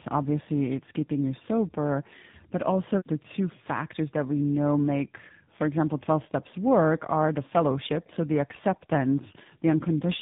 Obviously, it's keeping you sober, but also the two factors that we know make, for example, 12 steps work are the fellowship, so the acceptance, the unconditional